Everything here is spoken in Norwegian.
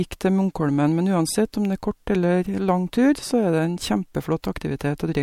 gikk til Munkholmen, men uansett om det er kort eller lang tur, så er det en kjempeflott aktivitet å drive